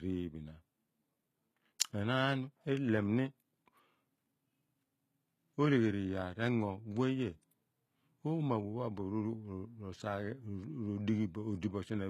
rii phina enaan elemi olegheri iyaar engo weaye kuomo pho a weh pho abue pho r'osaa ghi odi bo sien